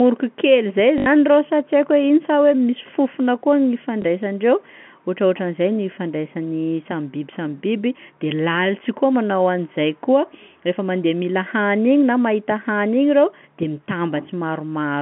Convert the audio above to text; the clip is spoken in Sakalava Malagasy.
kely zay zany reo sa tsy haiko hoe ino sa hoe misy fofona koa gny ifandraisandreo, ohatraohatran'izay ny ifandraisan'ny samy biby samby biby, de lalitsy io koa manao an'izay koa rehefa mandeha mila hany igny na mahita hany igny reo de miambatsy maromaro